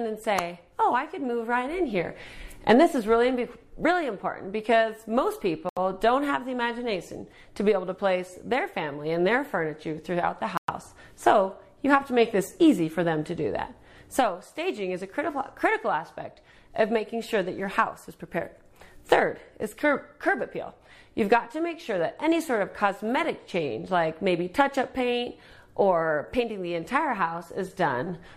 and say, Oh, I could move right in here. And this is really, really important because most people don't have the imagination to be able to place their family and their furniture throughout the house. So you have to make this easy for them to do that. So, staging is a critical, critical aspect of making sure that your house is prepared. Third is curb, curb appeal. You've got to make sure that any sort of cosmetic change, like maybe touch up paint or painting the entire house, is done